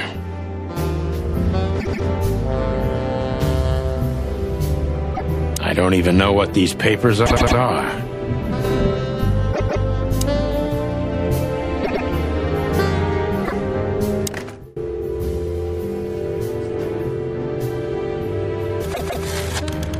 I don't even know what these papers are.